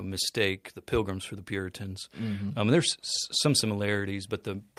mistake the Pilgrims for the Puritans. Mm-hmm. Um, there's s- some similarities, but the